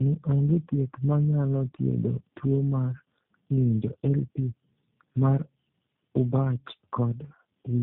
onge thieth ma nyalo thiedho tuwo mar ng’injo (LP) mar Urbach kod